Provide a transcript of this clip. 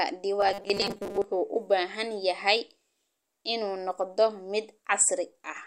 diiwaangelintu wuxuu u baahan yahay inuu noqdo mid casri ah.